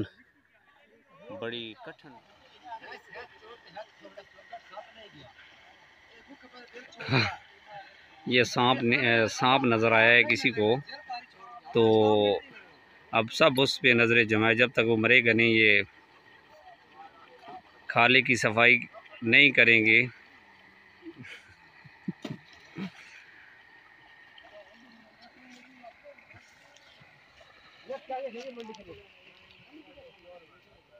ਬੜੀ ਕਠਨ ये सांप सांप नज़र आया है किसी को तो अब सब उस पे नज़रें जमाए जब तक वो मरेगा नहीं ये खाले की सफाई नहीं करेंगे